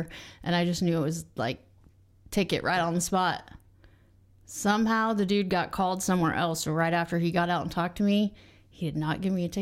And I just knew it was like ticket right on the spot. Somehow the dude got called somewhere else. So right after he got out and talked to me, he did not give me a